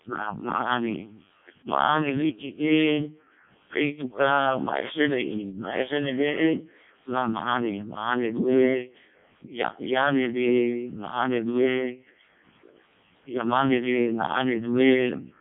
Na ma ane ma ane liki ke pei tuka mai eksena i ma esena de'e na ma ane ma ane due ya' yane de ma ane duwe yamane de ma ane duwe